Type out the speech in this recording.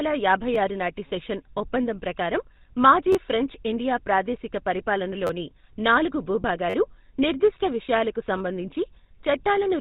యాభైఆరు నాటి సెషన్ ఒప్పందం ప్రకారం, మాజీ ఫ్రెంచ్ ఇండియా ప్రాదేశిక పరిపాలనలోని నాలుగు భూభాగాలు నిర్దిష్ట విషయాలకు సంబంధించి చట్టాలను